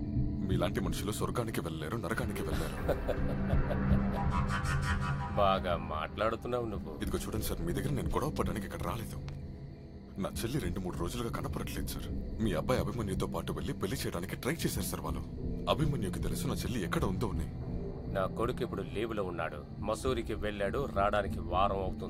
మీలాంటి మనుషులు స్వర్గానికి వెళ్ళారు నరకానికి వెళ్ళారు బాగా మాట్లాడుతున్నావు నువ్వు ఇదిగో చూడండి సార్ మీ దగ్గర నేను గొడవ పడడానికి ఇక్కడ రాలేదు నా చెల్లి రెండు మూడు రోజులుగా కనపడట్లేదు సార్ మీ అబ్బాయి అభిమన్యుతో పాటు వెళ్ళి పెళ్లి చేయడానికి ట్రై చేశారు సార్ వాళ్ళు అభిమన్యుకి తెలుసు నా చెల్లి ఎక్కడ ఉందో అని నా కొడుకు ఇప్పుడు లీవ్లో ఉన్నాడు మసూరికి వెళ్ళాడు రావడానికి వారం అవుతుంది